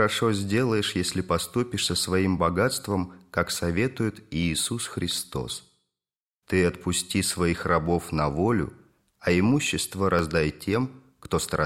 хорошо сделаешь, если поступишь со своим богатством, как советует Иисус Христос. Ты отпусти своих рабов на волю, а имущество раздай тем, кто